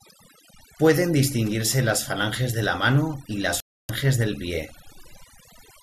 Pueden distinguirse las falanges de la mano y las falanges del pie.